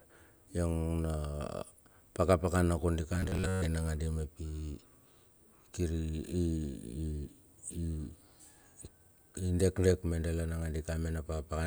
kir dekdek me dala nagandi ka me na pakapakana